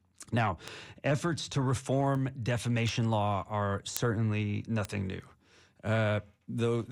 Now, efforts to reform defamation law are certainly nothing new. Uh, though